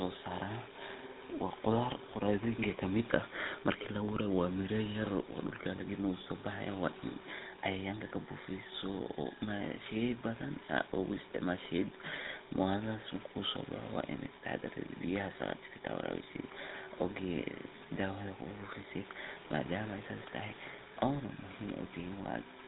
lososarayaa wa quthar qutharoinka kamid ah marki laawurayo wa in ad miro yar dulka lagalina wusobahayaa wa in cayayanka kabufiso si bathan a oguistacmashid maana su kugusobohoo wa inbathan ukugusoboho wa inad katahadartid biyaha wa in suwax walbo warawisid ok dawatha kugushubtid madama ey sas tahay